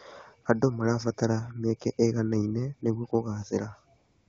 Andũ marabatara mĩeke ĩiganaine nĩguo kũgacĩra.